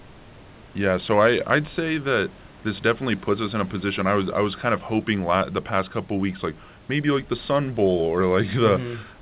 Yeah, so I I'd say that this definitely puts us in a position. I was I was kind of hoping la- the past couple weeks, like maybe like the Sun Bowl or like the mm-hmm.